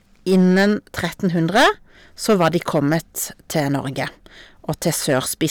innen tretten hundre så var de kommet til Norge og til sørspissen